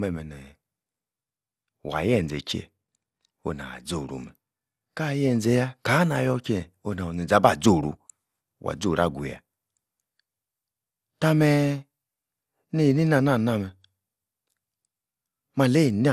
meh-meh neh waah yenze chie onah-zoru-meh kah-yenze-yah, kana-nayor chie onoh zenze abah zoru? wah-zoru aguyah tah-meeeh neineina nah nah-meh malei-na